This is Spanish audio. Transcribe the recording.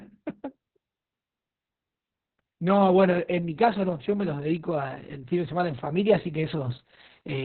No, bueno, en mi caso no, yo me los dedico a- el fin de semana en familia, así que esos eh,